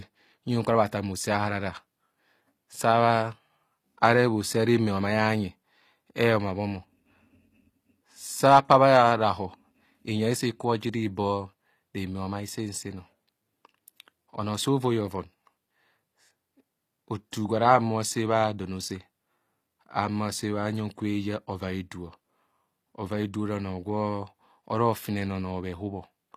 huyang kwe ars bhathang bhose a bhahararam. Asa areb bhose reme homai anyi, ebhomabhom o. Sa aa bhara hor, inui ase ikubho ja ibo reme homai seasen onoo so ovei hovon, o tu gwara ahumo ase bha donaose, behumo ase bha ovai ɛdu ọ, ovai ɛdu ora onoo gwe ohura ofinene onoo bhe hub o.